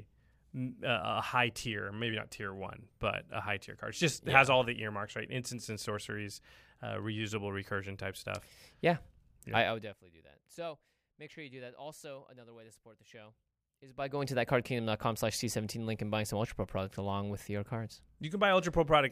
uh, a high tier, maybe not tier one, but a high tier card. It just yeah. has all the earmarks, right? Instants and sorceries, uh, reusable recursion type stuff. Yeah, yeah. I, I, would definitely do that. So make sure you do that. Also, another way to support the show is by going to thatcardkingdom.com slash C17 link and buying some Ultra Pro product along with your cards. You can buy Ultra Pro product